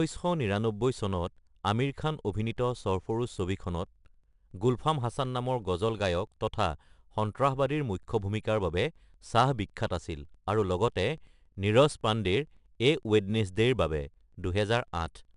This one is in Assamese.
১৯৯৯ চনত আমীৰ খান অভিনীত ছৰফৰোচ ছবিখনত গুল্ফাম হাছান নামৰ গজল গায়ক তথা সন্ত্ৰাসবাদীৰ মূখ্য ভূমিকাৰ বাবে শ্বাহ বিখ্যাত আছিল আৰু লগতে নীৰজ পাণ্ডেৰ এ ৱেডনেজদেৰ বাবে (২০০৮)।